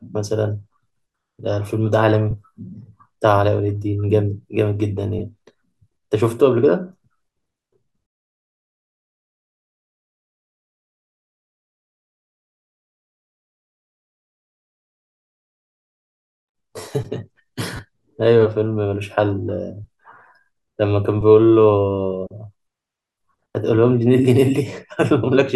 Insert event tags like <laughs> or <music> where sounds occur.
مثلا ده الفيلم ده عالمي بتاع علاء ولي الدين جامد جامد جدا يعني أنت شفته قبل كده؟ أيوه فيلم ملوش حل لما كان بيقول له هتقول لهم جنيه جنيه لي هقول <laughs> لهم لك